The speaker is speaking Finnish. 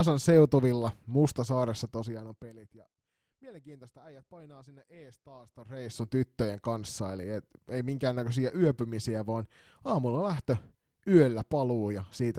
seutuvilla Mustasaaressa tosiaan on pelit ja mielenkiintoista äijät painaa sinne ees taas reissun tyttöjen kanssa, eli et, ei minkäännäköisiä yöpymisiä, vaan aamulla lähtö yöllä paluu ja siitä